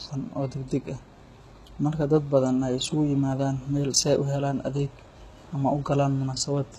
hufaan oo dag dag ah, marka dad badan ay iskuuimadan meel si ay uhelan adeeg ama ugagebgalan munasabat,